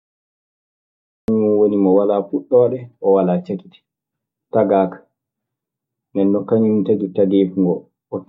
kañun woni mo walaa fuɗɗoode, o walaa cakkite, tagaaka. Ndeen non kañun tagi tageefu ngoo. O